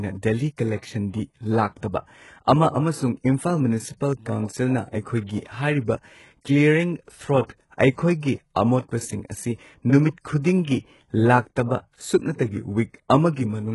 daily ꯀꯜꯂꯦꯛꯁꯟꯗꯤ ꯂꯥꯛꯇꯕ ꯑꯃ ꯑꯃꯁꯨꯡ ꯏꯝꯐꯥꯜ ꯃ꯭ꯌꯨꯅꯤꯁꯤꯄꯥꯜ ꯀꯥꯎꯟꯁꯤꯜꯅ ꯑꯩꯈꯣꯏꯒꯤ ꯍꯥꯏꯔꯤꯕ ꯀ꯭ꯂꯤꯌꯔꯤꯡ ꯊ꯭ꯔꯣꯗ ꯑꯩꯈꯣꯏꯒꯤ ꯑꯃꯣꯠꯄꯁꯤꯡ ꯑꯁꯤ ꯅꯨꯃꯤꯠ ꯈꯨꯗꯤꯡꯒꯤ ꯂꯥꯛꯇꯕ ꯁꯨꯞꯅꯇꯒꯤ ꯋꯤꯛ ꯑꯃꯒꯤ ꯃꯅꯨꯡꯗ